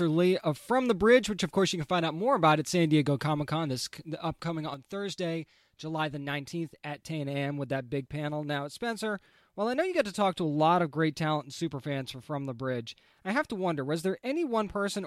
Lee of From the Bridge, which of course you can find out more about at San Diego Comic Con this upcoming on Thursday, July the 19th at 10 a.m. with that big panel. Now, Spencer, while I know you got to talk to a lot of great talent and super fans for From the Bridge, I have to wonder was there any one person